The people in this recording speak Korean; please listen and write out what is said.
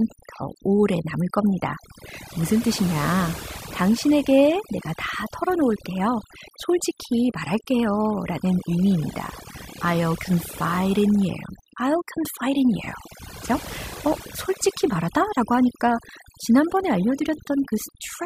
더 오래 남을 겁니다. 무슨 뜻이냐? 당신에게 내가 다 털어놓을게요. 솔직히 말할게요. 라는 의미입니다. I'll confide in you. I'll confide in you. 있죠? 어, 솔직히 말하다? 라고 하니까 지난번에 알려드렸던 그